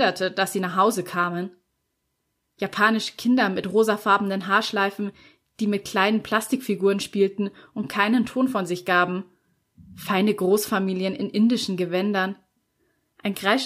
dass sie nach Hause kamen. Japanische Kinder mit rosafarbenen Haarschleifen, die mit kleinen Plastikfiguren spielten und keinen Ton von sich gaben. Feine Großfamilien in indischen Gewändern. Ein kreischendes